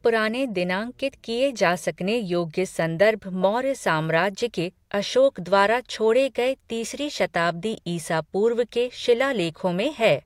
पुराने दिनांकित किए जा सकने योग्य संदर्भ मौर्य साम्राज्य के अशोक द्वारा छोड़े गए तीसरी शताब्दी ईसा पूर्व के शिलालेखों में है।